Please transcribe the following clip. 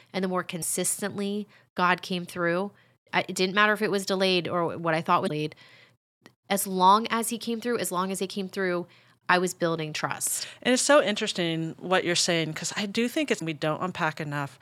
and the more consistently God came through, it didn't matter if it was delayed or what I thought delayed. As long as he came through, as long as he came through, I was building trust. And it's so interesting what you're saying because I do think it's we don't unpack enough